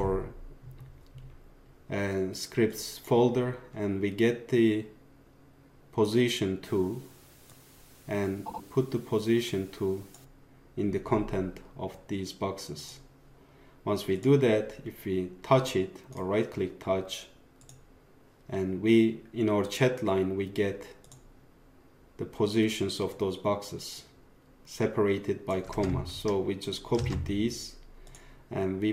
our uh, scripts folder and we get the position tool and put the position tool in the content of these boxes. Once we do that, if we touch it or right click touch, and we in our chat line, we get the positions of those boxes separated by commas. So we just copy these and we